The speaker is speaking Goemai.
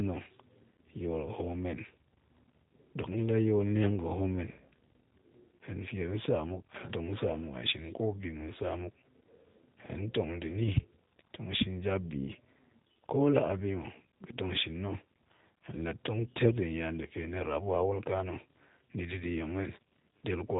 hoommen dok din la yo mang ga̱ hoommem, heu fier nsamuk, hen shin ko bi ma̱ nsa muk, hen tong nda̱ ni ko la a bima ga̱ tong shina̱, hen la tong ter den ya da̱pe, nirap wawal nkana̱, tong da̱ yong hen del kwam